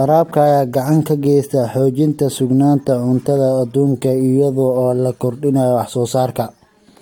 Waraabka ayaa gacan ka geysta xoojinta sugnaanta cuntada adduunka iyadoo la kordhinayo wax soo saarka.